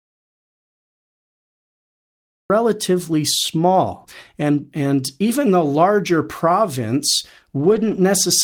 relatively small. And, and even the larger province wouldn't